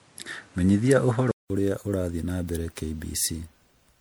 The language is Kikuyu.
menyithia ũhoro Ũrĩa Ũrathi na mbere k.b.c